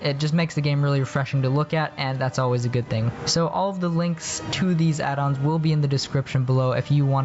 it just makes the game really refreshing to look at and that's always a good thing. So all of the links to these add-ons will be in the description below if you want